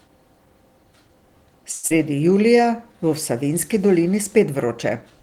Sredi julija bo v Savinjski dolini spet vroče.